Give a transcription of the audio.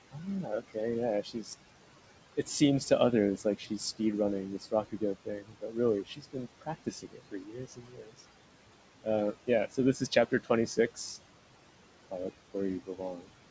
Ah, okay, yeah. She's. It seems to others like she's speed running this Rakugo thing, but really she's been practicing it for years and years. Uh, yeah. So this is chapter twenty six, called "Where You Belong."